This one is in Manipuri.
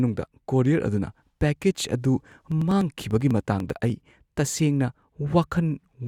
ꯃꯅꯨꯡꯗ ꯀꯣꯔꯤꯌꯔ ꯑꯗꯨꯅ ꯄꯦꯀꯦꯖ ꯑꯗꯨ ꯃꯥꯡꯈꯤꯕꯒꯤ ꯃꯇꯥꯡꯗ ꯑꯩ ꯇꯁꯦꯡꯅ ꯋꯥꯈꯟ